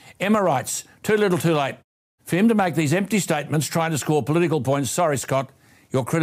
Emma writes, too little too late. For him to make these empty statements trying to score political points, sorry, Scott, your